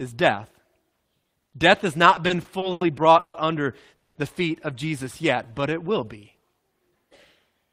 is death. Death has not been fully brought under the feet of Jesus yet, but it will be.